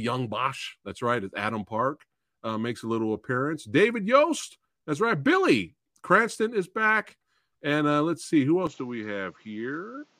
Young Bosch, that's right, it's Adam Park uh, makes a little appearance. David Yost, that's right. Billy Cranston is back. And uh, let's see, who else do we have here?